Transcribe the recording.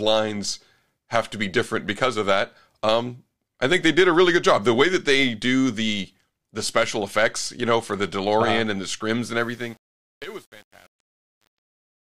lines have to be different because of that, um, I think they did a really good job. The way that they do the the special effects, you know, for the DeLorean wow. Uh-huh. and the scrims and everything, it was fantastic. It really was,